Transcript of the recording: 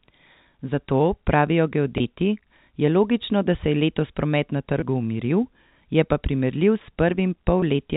Zato, pravijo geodeti, je logično, da se je letos promet na trgu umiril, je pa primerljiv s prvim polletjem